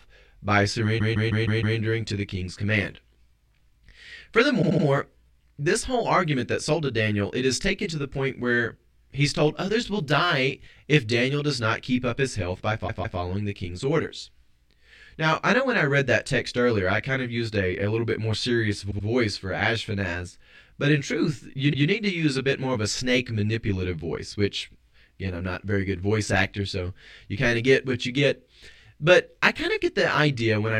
by surrendering to the king's command. Furthermore, this whole argument that's sold to Daniel, it is taken to the point where he's told others will die if Daniel does not keep up his health by following the king's orders. Now, I know when I read that text earlier, I kind of used a, a little bit more serious voice for Ashpenaz, but in truth, you need to use a bit more of a snake manipulative voice, which, again, I'm not a very good voice actor, so you kind of get what you get. But I kind of get the idea when I